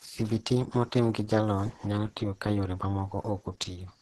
CBT motim gi jalony nyalo tiyo ka yore mamoko okotiyo